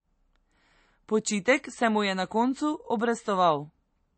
Počitek se mu je na koncu obrestoval.